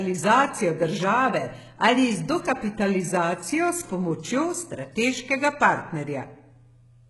dokapitalizacijo države ali z dokapitalizacijo s pomočjo strateškega partnerja.